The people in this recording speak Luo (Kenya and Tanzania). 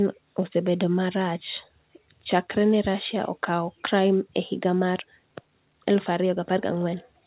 e osemedo bedo marach chakre ni e Russia okawo Crimea e higa mar 2014.